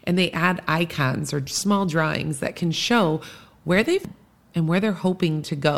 and they add icons or small drawings that can show where they've and where they're hoping to go